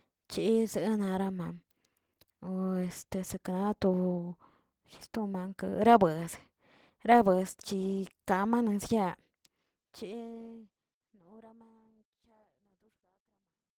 ches niaraman o este saknato nasto mak rabuesə rabuesə chikamaniasya che norama cha naodxkrakaman